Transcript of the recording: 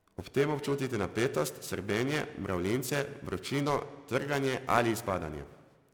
Ob tem občutite napetost, srbenje, mravljince, vročino, trganje ali zbadanje.